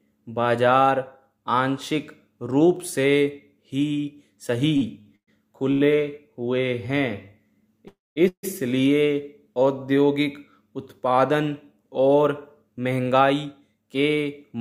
बाज़ार आंशिक रूप से ही सही खुले हुए हैं इसलिए औद्योगिक उत्पादन और महंगाई के